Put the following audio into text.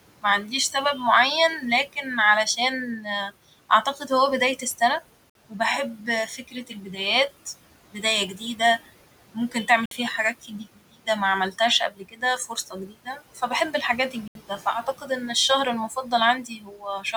معنديش سبب معين لكن علشان أعتقد هو بداية السنة وبحب فكرة البدايات ، بداية جديدة ، ممكن تعمل فيها حاجات ك- جديدة معملتهاش قبل كده ، فرصة جديدة فبحب الحاجات الجديدة فأعتقد إن الشهر المفضل عندي هو شهر